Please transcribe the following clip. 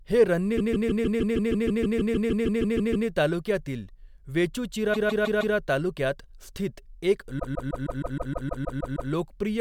हे रन्नी तालुक्यातील वेचूचिरा तालुक्यात स्थित एक लोकप्रिय